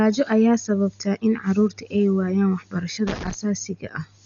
Gaajo ayaa sababta in caruurtu ay waayaan waxbarashada aasaasiga ah.